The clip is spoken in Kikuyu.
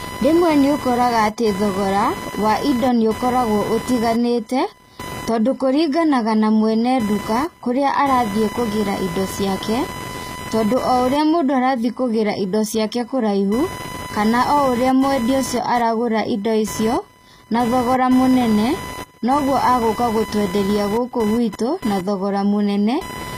Rĩmwe nĩũkoraga atĩ thogora, wa indo nĩũkoragwo ũtiganĩte, tondũ kũringanaga na mwene nduka, kũrĩa arathiĩ kũgĩra indo ciake, tondũ o ũrĩa mũndũ arathiĩ kũgĩra indo ciake kũraihu, kana o ũrĩa mwendia ũcio aragũra indo icio, na thogora mũnene, noguo agũka gũtwenderia gũkũ gwitũ na thogora mũnene,